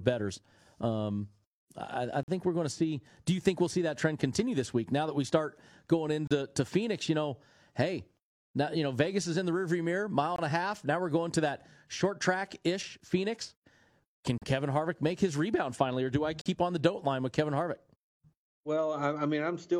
betters. Um, I, I, think we're going to see. Do you think we'll see that trend continue this week? Now that we start going into to Phoenix, you know, hey, now you know Vegas is in the rearview mirror, mile and a half. Now we're going to that short track ish Phoenix. Can Kevin Harvick make his rebound finally, or do I keep on the dote line with Kevin Harvick? Well, I, I, mean, I'm still